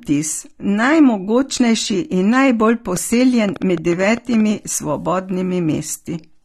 najmogočnejši in najbolj poseljen med devetimi svobodnimi mesti.